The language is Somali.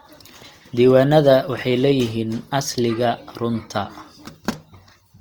Diiwaanada waxay leeyihiin asliga runta.